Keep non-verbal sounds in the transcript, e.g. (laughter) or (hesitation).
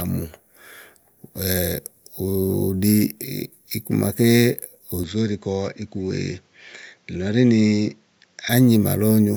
àmù (hesitation) ̇ù ɖi iku maké òzóɖi kɔ iku wèe nìlɔ ɖíni ányi màa lɔ ówo nyo,